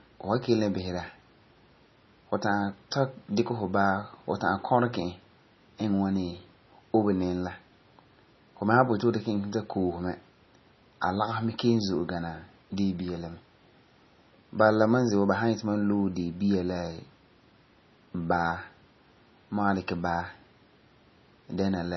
Bala ma ze wa ba san yeti n loe deebia la baa ma wa